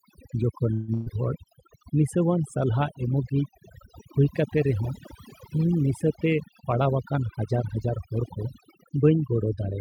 ᱡᱚᱠᱷᱚᱱ ᱢᱤᱫᱦᱚᱲ ᱱᱤᱥᱟᱣᱟᱱ ᱥᱟᱞᱦᱟ ᱮᱢᱚᱜᱤᱡ ᱦᱩᱭ ᱠᱟᱛᱮ ᱨᱮᱦᱚᱸ ᱤᱧ ᱱᱤᱥᱟᱹᱛᱮ ᱯᱟᱲᱟᱣᱟᱠᱟᱱ ᱦᱟᱡᱟᱨ ᱦᱟᱡᱟᱨ ᱦᱚᱲᱠ ᱵᱟᱹᱧ ᱜᱚᱲᱚ